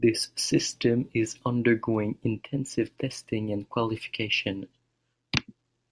This system is undergoing intensive testing and qualification.